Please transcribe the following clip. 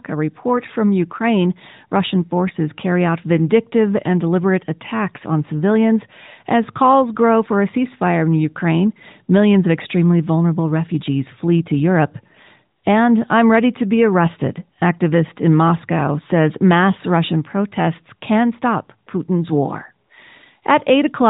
a report from Ukraine. Russian forces carry out vindictive and deliberate attacks on civilians. As calls grow for a ceasefire in Ukraine, millions of extremely vulnerable refugees flee to Europe. And I'm ready to be arrested. Activist in Moscow says mass Russian protests can stop Putin's war. At 8 o'clock